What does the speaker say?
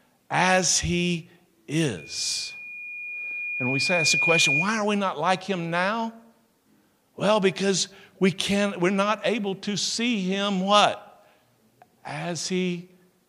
As he is. And we say, ask the question, why are we not like him now? Well, because we can't, we're not able to see him what? as he